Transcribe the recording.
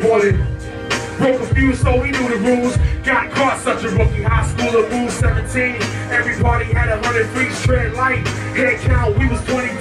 wanted. Broke a few, so we knew the rules. Got caught such a rookie, high schooler move 17. Everybody had a hundred free tread light. Head count, we was 20